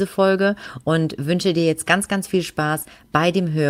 Folge und wünsche dir jetzt ganz, ganz viel Spaß bei dem